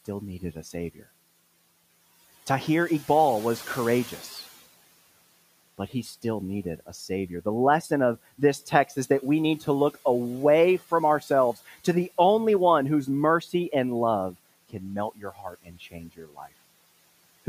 still needed a savior. Tahir Iqbal was courageous but he still needed a Savior. The lesson of this text is that we need to look away from ourselves to the only one whose mercy and love can melt your heart and change your life.